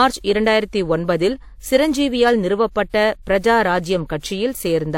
மார்ச்இரண்டாயிரத்து ஒன்பதில், சிரஞ்சீவியால் நிறுவப்பட்ட பிரஜா ராஜ்யம் கட்சியில் சேர்ந்தார்.